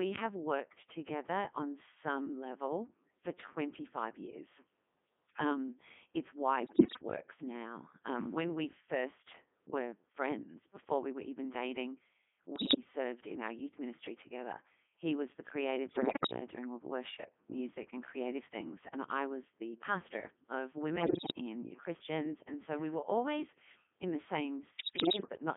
we have worked together on some level for 25 years, um, it's why this works now. Um, mm. When we first were friends, before we were even dating, we served in our youth ministry together he was the creative director doing all the worship, music, and creative things. And I was the pastor of women and new Christians. And so yeah. we were always in the same spheres, but not